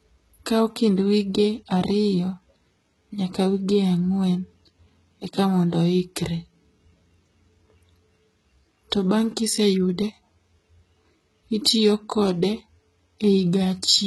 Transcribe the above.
kao kind wige ario nyaka wige ang'wen eka mondo oikre. To bang' kiseyude, itio kode e iga achiel